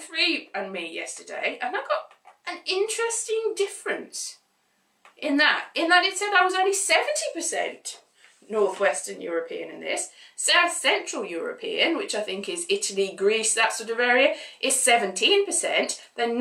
23andMe yesterday and I got an interesting difference in that, in that it said I was only 70% Northwestern European in this. South Central European, which I think is Italy, Greece, that sort of area, is 17%. Then